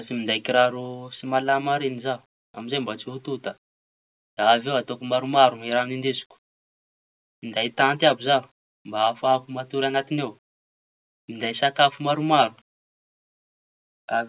maintsy minday kiraro tsy malama reñy zaho amizay mba tsy ho tonta. Da avy eo ataoko maromaro raño hindesiko minday tanty àby zaho mba ahafahako matory añatiñy ao. Minday sakafo maromaro avy